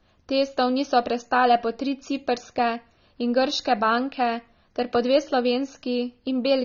Testov niso prestale po tri ciprske in grške banke ter po dve slovenski in